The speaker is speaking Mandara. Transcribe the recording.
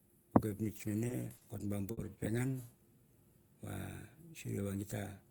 bu kapnitch mane or te be pengan surei